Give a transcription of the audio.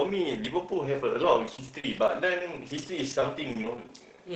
me Liverpool has a lot of history but then history is something you know